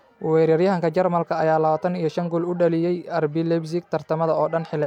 Weeraryahanka Jarmalka ayaa 25 gool u dhaliyay RB Leipzig tartamada oo dhan xilli